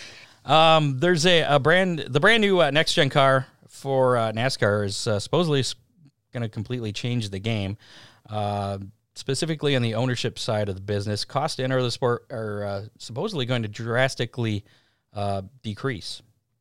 um, there's a, a, brand the brand new uh, next gen car for uh, NASCAR is uh, supposedly going to completely change the game. Uh, specifically on the ownership side of the business, Cost to enter the sport are uh, supposedly going to drastically uh, decrease